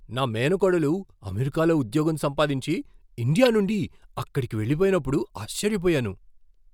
నా మేనకోడలు అమెరికాలో ఉద్యోగం సంపాదించి, ఇండియా నుండి అక్కడికి వెళ్ళిపోయినప్పుడు ఆశ్చర్యపోయాను.